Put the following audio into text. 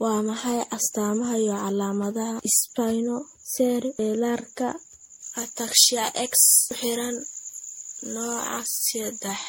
Waa maxay astamaha iyo calaamadaha Spinocerebellarka ataxia X ku xiran nooca sedex?